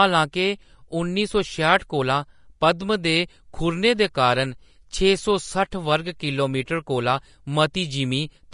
हालांके, उन्नी सौ छेआट कोला पद्‌म दे खुरने दे कारण छे सौ सट्ठ वर्ग किलोमीटर कोला मती जिमीं